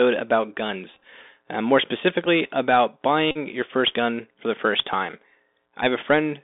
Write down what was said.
about guns, uh, more specifically about buying your first gun for the first time. I have a friend